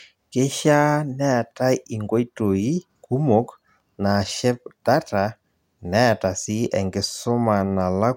Keishaa neetai inkoitoi kumok naashep data neeta si enkisumanalakua